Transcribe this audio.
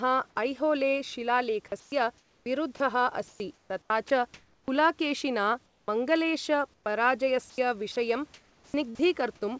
ऐहोले शिलालेखस्य विरुद्धः अस्ति, तथा च पुलाकेशिना मङ्गलेश पराजयस्य विषयं स्निग्धीकर्तुं